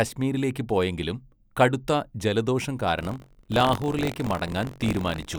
കശ്മീരിലേക്ക് പോയെങ്കിലും കടുത്ത ജലദോഷം കാരണം ലാഹോറിലേക്ക് മടങ്ങാൻ തീരുമാനിച്ചു.